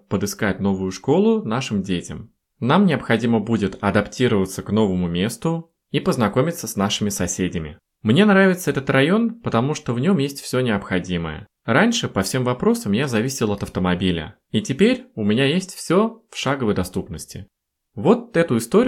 подыскать новую школу нашим детям. Нам необходимо будет адаптироваться к новому месту и познакомиться с нашими соседями. Мне нравится этот район, потому что в нем есть все необходимое. Раньше по всем вопросам я зависел от автомобиля, и теперь у меня есть все в шаговой доступности. Вот эту историю